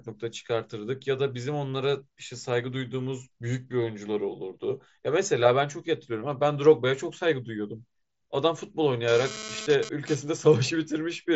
nokta çıkartırdık ya da bizim onlara işte saygı duyduğumuz büyük bir oyuncuları olurdu. Ya mesela ben çok iyi hatırlıyorum ama ben Drogba'ya çok saygı duyuyordum. Adam futbol oynayarak işte ülkesinde savaşı bitirmiş